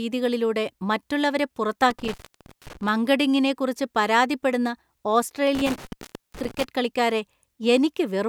രീതികളിലൂടെ മറ്റുള്ളവരെ പുറത്താക്കിയിട്ട് മങ്കഡിംഗിനെക്കുറിച്ച് പരാതിപ്പെടുന്ന ഓസ്ട്രേലിയൻ, ക്രിക്കറ്റ് കളിക്കാരെ എനിക്ക്